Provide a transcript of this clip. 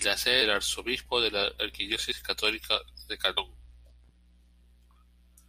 la sede del arzobispo de la archidiócesis católica de Cantón.